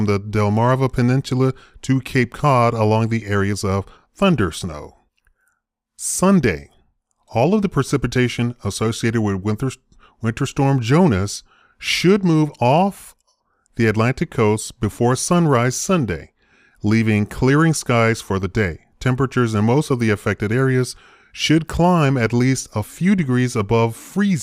the Delmarva Peninsula to Cape Cod along the areas of thunder snow. Sunday, all of the precipitation associated with winter, winter storm Jonas should move off the Atlantic coast before sunrise Sunday, leaving clearing skies for the day. Temperatures in most of the affected areas should climb at least a few degrees above freezing,